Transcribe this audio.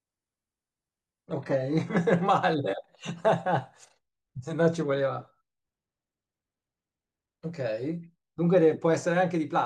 Ok, meno male. Se no ci voleva. Ok. Dunque de- può essere anche di